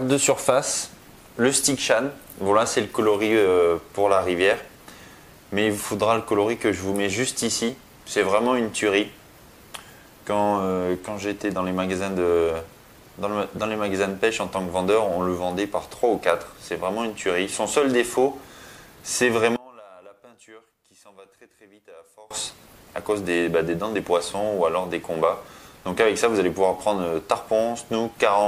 de surface, le stick shan, voilà, c'est le coloris euh, pour la rivière. Mais il vous faudra le coloris que je vous mets juste ici. C'est vraiment une tuerie. Quand, euh, j'étais dans les magasins de, dans, dans, les magasins de pêche en tant que vendeur, on le vendait par 3 ou 4. C'est vraiment une tuerie. Son seul défaut, c'est vraiment la, peinture qui s'en va très très vite à force à cause bah, des, dents des poissons ou alors des combats. Donc avec ça, vous allez pouvoir prendre euh, tarpon, snook, karang,